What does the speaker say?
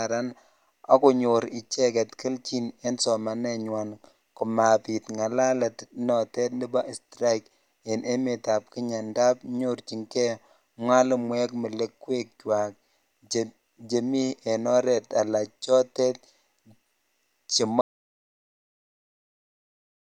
ak konyor icheket kelchin en somanenywan komabit ng'alalet notet nebo strike en emetab Kenya ndab nyorching'e mwalimuek melekwekwak chemii en oreet alaa chotet chemokying'e